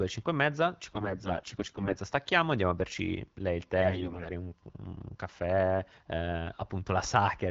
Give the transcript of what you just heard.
alle 5 e mezza, 5 e mezza, 5, 5 e mezza stacchiamo, andiamo a berci lei il tè, io magari un, un caffè, eh, appunto la sacher,